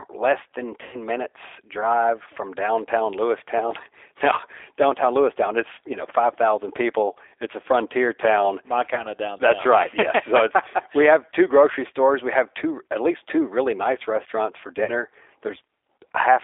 less than 10 minutes drive from downtown Lewistown. Now, downtown Lewistown, it's, you know, 5,000 people. It's a frontier town. My kind of downtown. That's right. Yes. so it's we have two grocery stores, we have two at least two really nice restaurants for dinner. There's a half